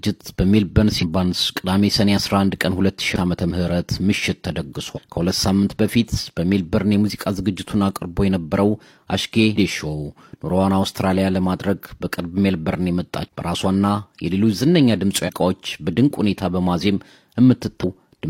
በሜልበርን ባንስ ቅዳሜ ሰኔ 11 ቀን 2022 ዓ ምህረት ምሽት ተደግሷል። ከሁለት ሳምንት በፊት በሜልበርን የሙዚቃ ዝግጅቱን አቅርቦ የነበረው አሽጌ ሾው ኑሮዋን አውስትራሊያ ለማድረግ በቅርብ ሜልበርን የመጣችው በራሷና የሌሎች ዝነኛ ድምፃውያንን ሙዚቃዎች በድንቅ ሁኔታ በማዜም የምትታወቀው